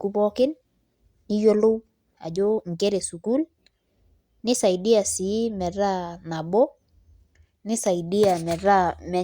pookin niyiolou ajo nkera esukuul nisaidia sii metaa nabo nisaidia metaa